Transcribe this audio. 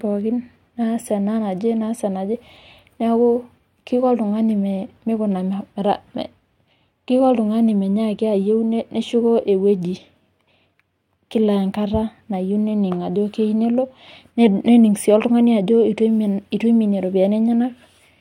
pookin naas ana naj, naas ana naje naaaku keiko oltungani meikuna keiko oltungani meinyaaki ayeu neshuko eweji ekila enkata nayeu nening' ajo keyeu nelo ,nening' sii oltungani ajo eitu eiminie nena iropiyiani enyena,